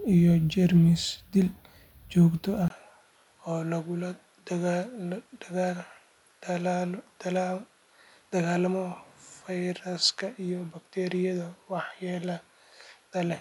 iyo jeermis-dil joogto ah oo lagula dagaalamo fayraska iyo bakteeriyada waxyeellada leh.